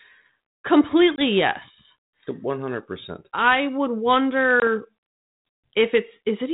Completely yes. 100%. I would wonder if it's is it